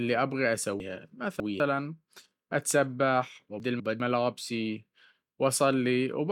اللي أبغي أسويها, مثلا أتسبح, وأبدل ملابسي, وأصلي